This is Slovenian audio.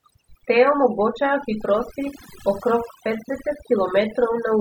Te omogočajo hitrosti okrog petdeset kilometrov na